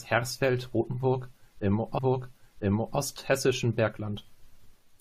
Hersfeld-Rotenburg im osthessischen Bergland.